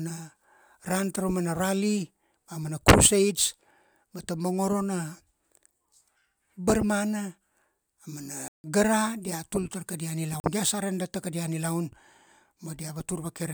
mana, ran taramana rali, ba mana crusades ma ta mongor na barmana, a mana gara dia tul tar kadia nilaun. Dia surrender ta kadia nilaun ma dia vatur vake ra